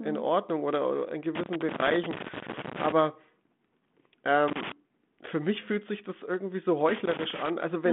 in mhm. Ordnung oder, oder in gewissen Bereichen. Aber ähm, für mich fühlt sich das irgendwie so heuchlerisch an. Also wenn